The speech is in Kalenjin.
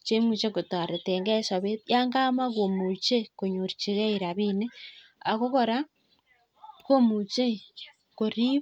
cheimuche kotoretenge en soobet yan kamakomuche konyorjie rabinik. Ago kora komuche korib